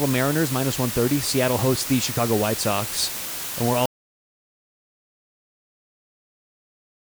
Mariners minus 130. Seattle hosts the Chicago White Sox. And we're also